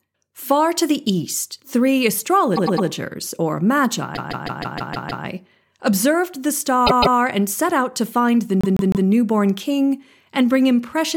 Far to the east, three astrologers, or magi, observed the star and set out to find the newborn king and bring him precious